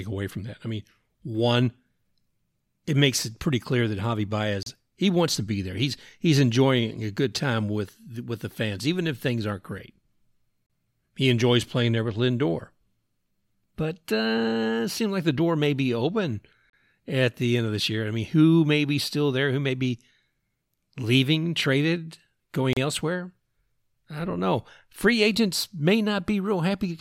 away from that. I mean, one, it makes it pretty clear that Javi Baez he wants to be there. He's he's enjoying a good time with with the fans, even if things aren't great. He enjoys playing there with Lindor, but uh, it seems like the door may be open at the end of this year. I mean, who may be still there? Who may be leaving, traded, going elsewhere? I don't know. Free agents may not be real happy